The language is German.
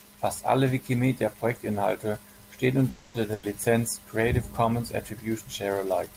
Fast alle Wikimedia-Projektinhalte stehen unter der Lizenz "Creative Commons Attribution Share Alike".